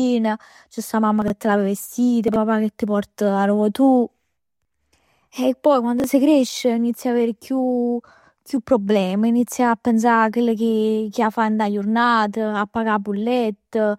c' sta mamma che t' lav 'e vestit, papà che t' port arò vuò tu. E poi quando si cresce inizi ad avere chiù chiù problem. Inizi a pensà a chell che 'a fa dint 'a jurnat, a pagà 'a bullett.